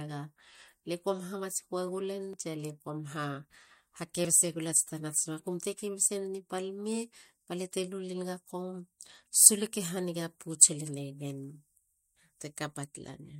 talaga le kom hamatskuegulen tsia lie kom ha kebese gulats tanats makum te kebese neni pal me. balia te luleliga kom suleke haniga pouts lelegen te kapa tala nen